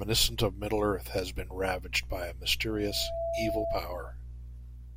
reminiscent of Middle-earth has been ravaged by a mysterious, evil power.